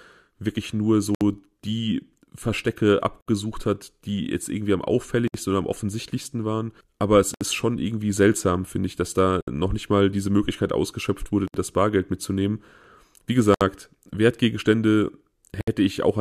wirklich nur so die Verstecke abgesucht hat, die jetzt irgendwie am auffälligsten oder am offensichtlichsten waren. Aber es ist schon irgendwie seltsam, finde ich, dass da noch nicht mal diese Möglichkeit ausgeschöpft wurde, das Bargeld mitzunehmen. Wie gesagt, Wertgegenstände hätte ich auch